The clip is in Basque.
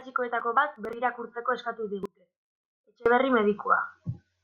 klasikoetako bat berrirakurtzeko eskatu digute: Etxeberri medikua.